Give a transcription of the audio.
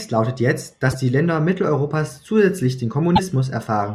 lautet jetzt "dass die Länder Mitteleuropas zusätzlich den Kommunismus erfahren